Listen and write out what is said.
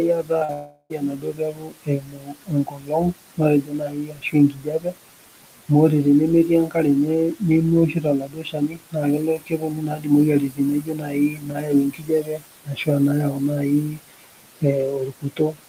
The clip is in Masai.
ataa enaduo peeku eimu enkolog matejo naaji arashu ankijiape amu ore naaji tenemetii enkare nimipshito oladuo Shani naa kepuonu naadoi emoyiaritin naijio nayawu enkijiape arashu nayau naaji orkurto naa